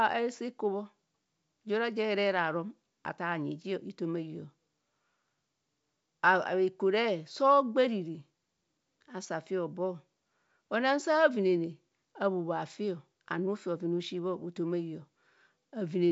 hese ikubho ja ora ja ehure eroaru nre. Attaa anyi fi, bhikare sa ogba eriri asa fi hobo. Onang sa avinene abho bhoa fi anyr fi bhoven aosi, bithomai o, avinene